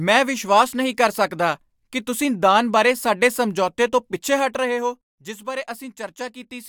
ਮੈਂ ਵਿਸ਼ਵਾਸ ਨਹੀਂ ਕਰ ਸਕਦਾ ਕਿ ਤੁਸੀਂ ਦਾਨ ਬਾਰੇ ਸਾਡੇ ਸਮਝੌਤੇ ਤੋਂ ਪਿੱਛੇ ਹਟ ਰਹੇ ਹੋ ਜਿਸ ਬਾਰੇ ਅਸੀਂ ਚਰਚਾ ਕੀਤੀ